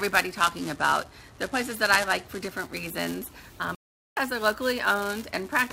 everybody talking about. They're places that I like for different reasons, um, because they're locally owned and